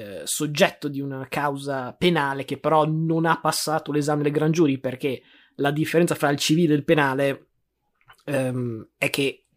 soggetto di una causa penale che però non ha passato l'esame del gran giuri perché la differenza fra il civile e il penale ehm, è che